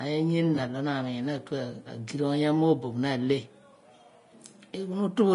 eniiny iyaa tonameeny na tu agirom moobo aley aghunotupho